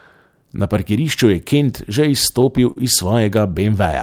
Na parkirišču je Kent že izstopil iz svojega beemveja.